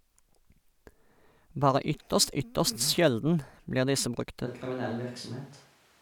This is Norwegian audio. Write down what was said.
Bare ytterst, ytterst sjelden blir disse brukt til kriminell virksomhet.